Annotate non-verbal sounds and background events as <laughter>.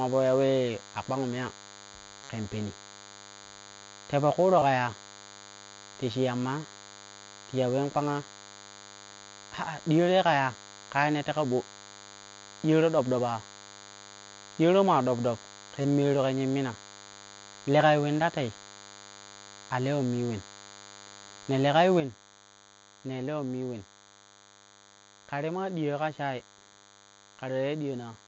po ya ulee a kpangum ya ƙen peni. Te po ƙuuro ka ya, ti shi yamma ya, ti ya uleen kpang ya <hesitation> ɗiyarai ka ya, ja ye ne teka ɓo diyara dop dop ya diyara maa dop dop ken meem ƙen meeru ken nyimmina lekai ulen ta tei a lweonmii uleen ne lekai ulen, nei lewon mii ulen kare maa diya ka shayi, kare ta iya diyani ya,